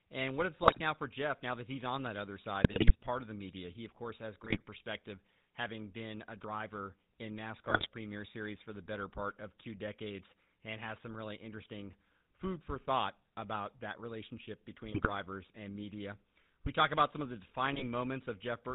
and what it's like now for Jeff now that he's on that other side, that he's part of the media. He, of course, has great perspective having been a driver in NASCAR's Premier Series for the better part of two decades and has some really interesting food for thought about that relationship between drivers and media. We talk about some of the defining moments of Jeff